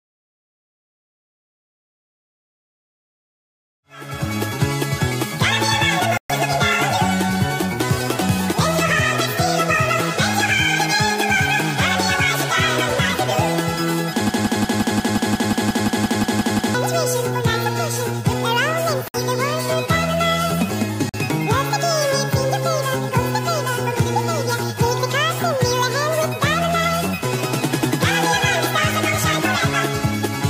Gracias.